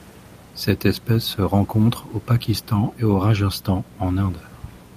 Cette espèce se rencontre au Pakistan et au Rajasthan en Inde.